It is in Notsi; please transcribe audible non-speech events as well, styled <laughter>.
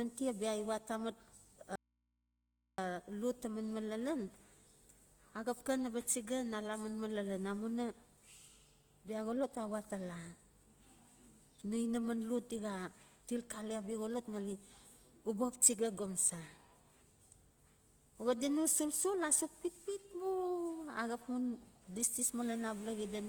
tia bia iwa tamat a lot ta manman lalan axap xa naba chiga na la manmann lalan amuina bia xolot a we atala no inaman lot dixa til xali abia xolot ngali uba xap chiga gomsa. Xadi no solsol asuk pitpit mu, axap mun didi mana <noise> xida no,